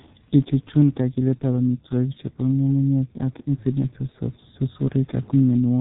Ichuchun kagiiletab amitwogik che po ng'ung'unyek ak incidences of susurik ak myanwogik.